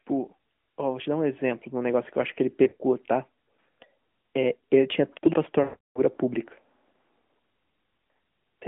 Tipo, ó, vou te dar um exemplo de um negócio que eu acho que ele pecou, tá? É, ele tinha tudo pra se tornar figura pública,